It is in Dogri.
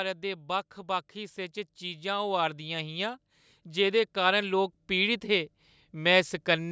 भारत दे बक्ख-बक्ख हिस्सें च चीजां होआ 'रदियां हियां जेह्दे कारण लोक पीड़त हे, में इस कन्नै